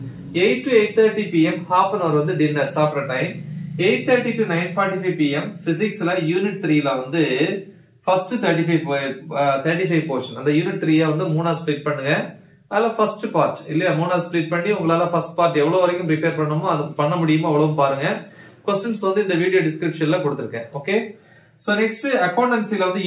eight to eight thirty PM half an hour வந்து dinner சாப்பிட்ற time eight thirty to nine forty five PM பிசிக்ஸ்ல unit த்ரீல வந்து first thirty five thirty five portion அந்த unit த்ரீயை வந்து மூணா ஸ்ப்ளிட் பண்ணுங்க அதில் ஃபர்ஸ்ட் பார்ட் இல்லையா மூணா ஸ்ப்ளிட் பண்ணி உங்களால் ஃபர்ஸ்ட் பார்ட் எவ்வளோ வரைக்கும் ப்ரிப்பேர் பண்ணணுமோ அது பண்ண முடியுமோ அவ்வளோ பாருங்க கொஸ்டின்ஸ் வந்து இந்த வீடியோ டிஸ்கிரிப்ஷனில் கொடுத்துருக்கேன் ஓகே ஸோ நெக்ஸ்ட் அக்கௌண்டன்சியில் வந்து